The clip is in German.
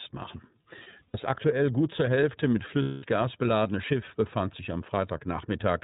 festmachen. Das aktuell gut zur Hälfte mit Flüssiggas beladene Schiff befand sich am Freitagnachmittag